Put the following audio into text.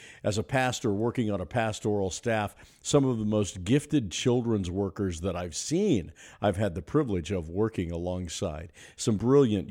As a pastor working on a pastoral staff, some of the most gifted children's workers that I've seen, I've had the privilege of working alongside. Some brilliant